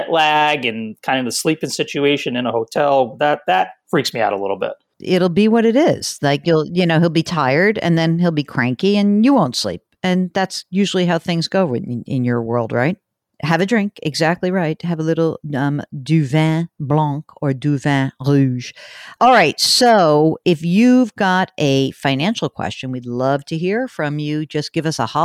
lag and kind of the sleeping situation in a hotel that that freaks me out a little bit it'll be what it is like you'll you know he'll be tired and then he'll be cranky and you won't sleep and that's usually how things go in, in your world right have a drink exactly right have a little um, du vin blanc or du vin rouge all right so if you've got a financial question we'd love to hear from you just give us a